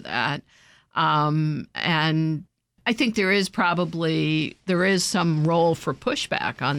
that. Um, and I think there is probably there is some role for pushback on